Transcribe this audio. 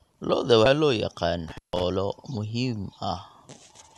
Lo'da waxaa loo yaqaan "xoolo muhiim ah".